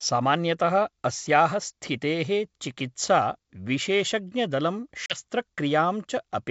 सामान्यतः अस्याः स्थितेः चिकित्सा विशेषज्ञदलं शस्त्रक्रियां च